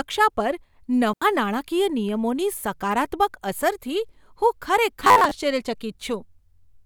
સુરક્ષા પર નવા નાણાકીય નિયમોની સકારાત્મક અસરથી હું ખરેખર આશ્ચર્યચકિત છું.